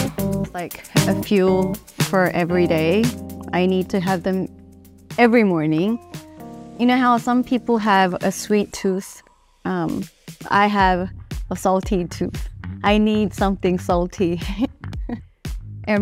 Like a fuel for every day. I need to have them every morning. You know how some people have a sweet tooth? Um, I have a salty tooth. I need something salty.